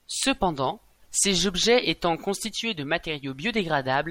Cependant, ces objets étant constitués de matériaux biodégradables,